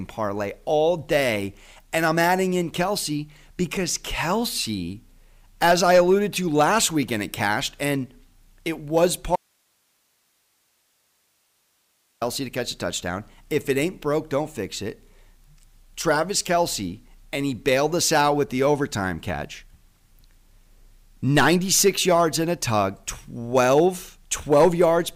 parlay all day, and I'm adding in Kelce because Kelce, as I alluded to last weekend, it cashed, and it was part Kelce to catch a touchdown. If it ain't broke, don't fix it. Travis Kelce, and he bailed us out with the overtime catch. 96 yards in a tug, 12, 12 yards